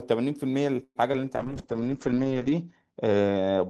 ال 80% الحاجة اللي انت عاملها في ال 80% دي آه،